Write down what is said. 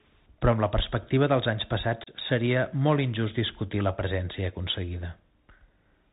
Però amb la perspectiva dels anys passats seria molt injust discutir la presència aconseguida.